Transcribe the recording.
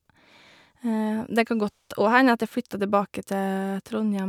Det kan godt òg hende at jeg flytter tilbake til Trondhjem